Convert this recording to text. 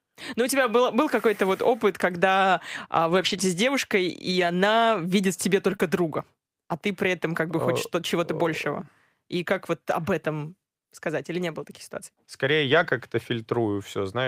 ну, у тебя был, был какой-то вот опыт, когда а, вы общаетесь с девушкой, и она видит в тебе только друга, а ты при этом как бы хочешь чего-то большего. И как вот об этом сказать, или не было таких ситуаций? Скорее, я как-то фильтрую все, знаешь,